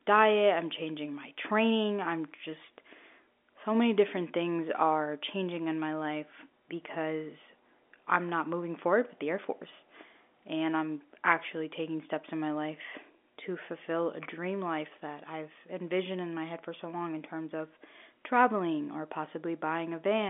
diet. I'm changing my training. I'm just so many different things are changing in my life because I'm not moving forward with the Air Force, and I'm actually taking steps in my life to fulfill a dream life that I've envisioned in my head for so long in terms of traveling or possibly buying a van,